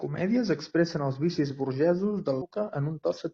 comèdies expressen els vicis burgesos del l'època en un to